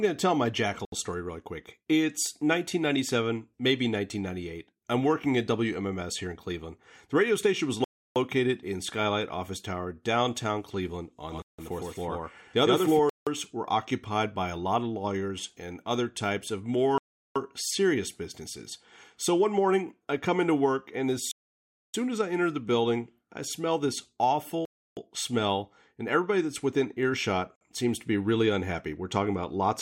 going to tell my Jackyl story really quick. It's 1997, maybe 1998. I'm working at WMMS here in Cleveland. The radio station was located in Skylight Office Tower, downtown Cleveland, on the fourth floor. The other floors were occupied by a lot of lawyers and other types of more serious businesses. So one morning, I come into work, and as soon as I enter the building, I smell this awful smell and everybody that's within earshot seems to be really unhappy. We're talking about lots